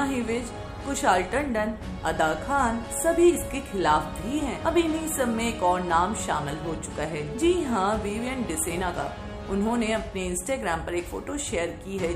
माहिविज कुशाल टंडन अदा खान सभी इसके खिलाफ भी हैं। अभी इन्हीं सब में एक और नाम शामिल हो चुका है जी हाँ विवियन डिसेना का उन्होंने अपने इंस्टाग्राम पर एक फ़ोटो शेयर की है